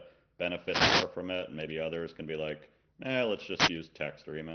benefit more from it, and maybe others can be like, eh, let's just use text or email.